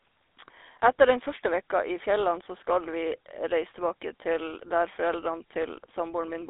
Etter den første vekka i fjella så skal vi reise tilbake til der foreldrene til samboeren min